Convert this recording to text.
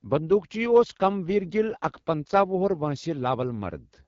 بندوٗقچی اوس كِم ویر گِل ، اكھ پنٕژہ وریہہ وٲنسہِ لاول مرد ۔